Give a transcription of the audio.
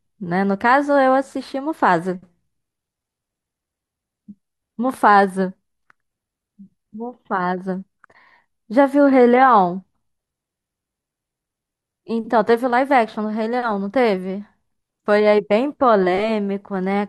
né? No caso, eu assisti Mufasa. Mufasa. Mufasa. Já viu o Rei Leão? Então, teve live action do Rei Leão, não teve? Foi aí bem polêmico, né?